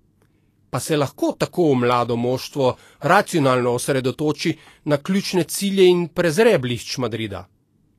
Pa se lahko tako mlado moštvo racionalno osredotoči na ključne cilje in prezre blišč Madrida?